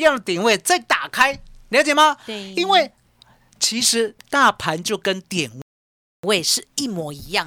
样的点位再打开，了解吗？对。因为其实大盘就跟点位是一模一样